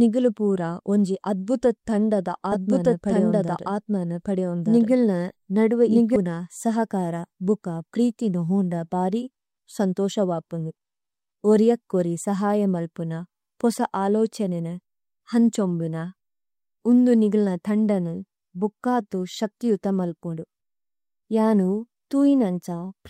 നിഗളു പൂരാ ഒംജി അദ്വുത തംഡദ ആത്മന പഡെയോംദരെ। നിഗളന നഡ്വെയിപ്പുന സഹാകാര ബുകാ പ്രിതിന ഹോംഡ ബാഡി സംതോഷവാപ്പുംഡു। വരിഎക്വരി സഹായമല്പുന പൊസ ആലോചിയന ഹംചമ്ബുന ഉന്നു നിഗളന ധന്ഡനു ബുകാതു ശക്തിയുതമല്പുംഡു। യാനു തൂയിനംചാ